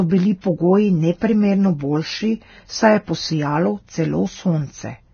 bili pogoji neprimerno boljši, saj je posijalo celo sonce.